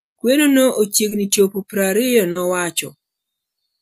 kweno no ochiegni chopo prariyo', nowacho